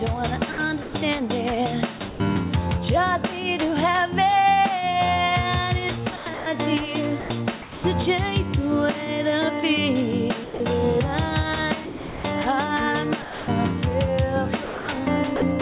Don't wanna understand it. Just need to have it. It's my deal to change.